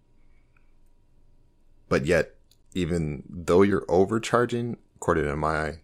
But yet, even though you're overcharging, according to my